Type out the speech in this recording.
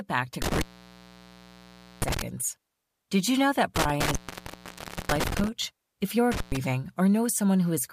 back to seconds. Did you know that coach? If you're grieving or know someone who is